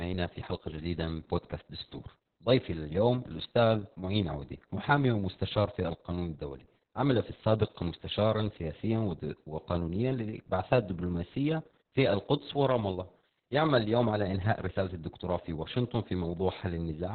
مستمعينا في حلقه جديده من بودكاست دستور ضيفي لليوم الاستاذ معين عودي محامي ومستشار في القانون الدولي عمل في السابق مستشارا سياسيا وقانونيا لبعثات دبلوماسيه في القدس ورام الله يعمل اليوم على انهاء رساله الدكتوراه في واشنطن في موضوع حل النزاعات